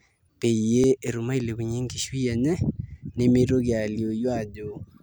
peyie etum ailepunye enkishui enye nemitoki aalioyu ajo